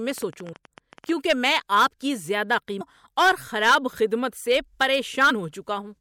میں سوچوں کیونکہ میں آپ کی زیادہ قیمتوں اور خراب خدمت سے پریشان ہو چکا ہوں۔